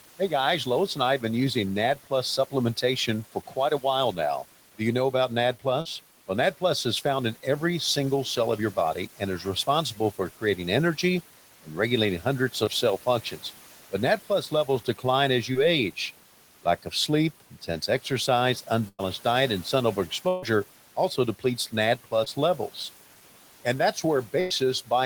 Hey guys, Lois and I have been using NAD Plus supplementation for quite a while now. Do you know about NAD Plus? Well, NAD Plus is found in every single cell of your body and is responsible for creating energy and regulating hundreds of cell functions. But NAD Plus levels decline as you age. Lack of sleep, intense exercise, unbalanced diet, and sun overexposure also depletes NAD Plus levels. And that's where Basis by